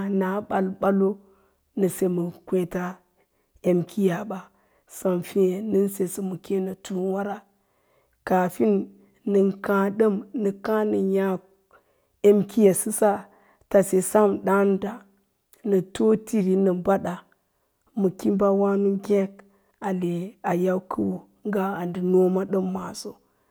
na ɓal ɓalo nə se ma kwééte em kiiyaba ta, sem féé nən sesə ma túúwara kaafin nən káá nə yá em kiiyasəsa tase sem ɗáánda nə tii tiri nə baɗa ma kimba wáno ngék ale a yau kəuwo ngaa ə ndə noma ɗəm maaso